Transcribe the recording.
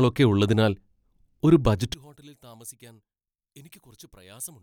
ഉള്ളതിനാൽ ഒരു ബജറ്റ് ഹോട്ടലിൽ താമസിക്കാൻ എനിക്ക് കുറച്ച് പ്രയാസമുണ്ട്.